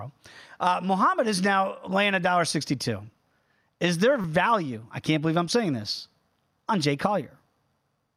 Uh, Muhammad is now laying a dollar sixty two. Is there value? I can't believe I'm saying this on Jay Collier.